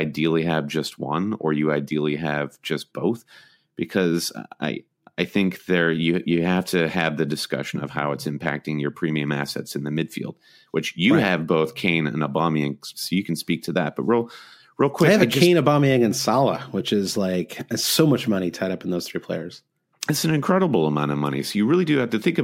ideally have just one or you ideally have just both, because I I think there you you have to have the discussion of how it's impacting your premium assets in the midfield, which you right. have both Kane and Aubameyang, so you can speak to that. But real real quick, I have a just, Kane, Aubameyang, and Salah, which is like so much money tied up in those three players it's an incredible amount of money. So you really do have to think